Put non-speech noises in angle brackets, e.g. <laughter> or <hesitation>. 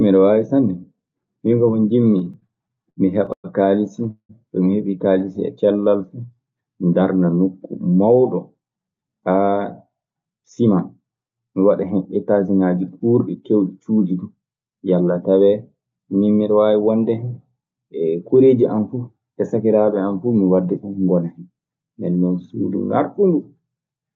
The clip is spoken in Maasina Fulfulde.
miɗe waawi sanne. Minka ko njiɗmi, mi heɓa kaalisi. So mi heɓii kaalisi e cellal fuu. Mi darnan nokku mawɗo <hesitation> siman. Mi waɗa hen ettaasiŋaaji kuurɗi, keewɗi cuuɗi duu. Yalla tawee min miɗe waawi wonde hen, <hesitation> koreeji an fuu e sakiraaɓe an fuu mi wadda duu ngona hen. Ndeen non suudu ngarɗundu.